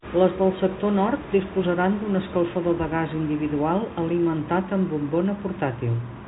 Les del sector nord disposaran d'un escalfador de gas individual alimentat amb bombona portàtil.